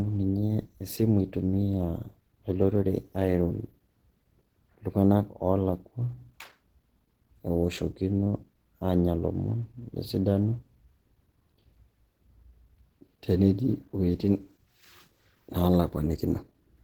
ninye esimu itumia olorere airie iltung'anak olakua ewoshokino aanya lomon le sidano tenetii wueitin nalakuanikino.